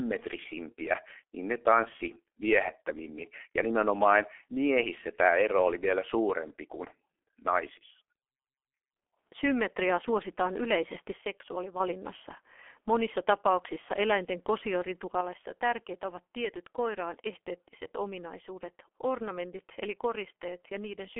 symmetrisimpiä, niin ne tanssi viehättävimmin. Ja nimenomaan miehissä tämä ero oli vielä suurempi kuin naisissa. Symmetriaa suositaan yleisesti seksuaalivalinnassa. Monissa tapauksissa eläinten kosiorituaaleissa tärkeitä ovat tietyt koiraan esteettiset ominaisuudet, ornamentit eli koristeet ja niiden